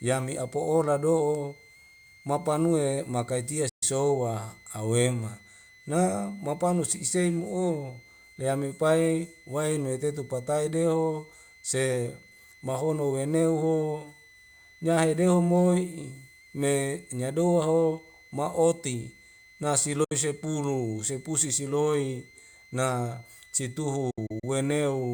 yami apo'ora do'o mapunwe maikaitia souwa awema na mapangu si'se'nu o leamepae wae metetu patai deho se mahono weneu ho nyahedohi mo'i me nyadoa ho ma'oti nasiloi sepulu sepu sisiloi na situhu weuneu